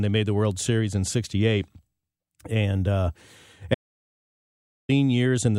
they made the World Series in 68. And, uh, lean years in the